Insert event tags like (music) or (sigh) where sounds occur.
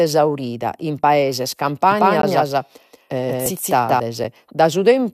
esaurida in paeses, campagnas (hesitation) zittades, dae su tempus